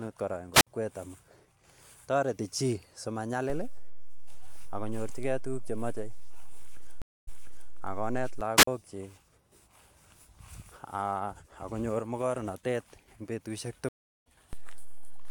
koraa en kokwet amun toreti chii simanyalil lii ak konyorchigee tukuk chemoche ak konet lokok chik akonyor mokornotet en betushek tukul.